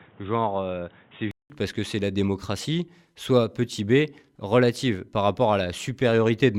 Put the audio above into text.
genre euh, c'est juste parce que c'est la démocratie, soit petit b relative par rapport à la supériorité de